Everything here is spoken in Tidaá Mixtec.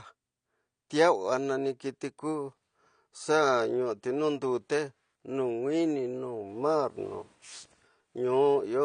ti’awa maniñi tiku xa ñuuti nu ndute, nu nwini, nu mar no, ñu iyo